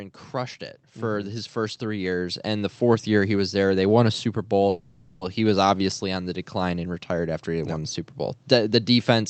and crushed it for mm-hmm. his first three years. And the fourth year he was there, they won a Super Bowl. He was obviously on the decline and retired after he had yep. won the Super Bowl. the defense